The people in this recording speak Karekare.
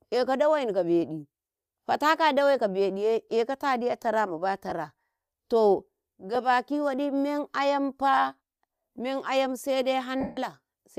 eko dawai ni ka bedi, fatako a dawai ka bedi ye eko taadi a tara ma ba tara, gabaki wadi mannanyan fa